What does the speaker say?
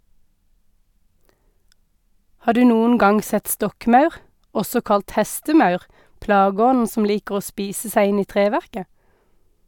Har du noen gang sett stokkmaur, også kalt hestemaur, plageånden som liker å spise seg inn i treverket?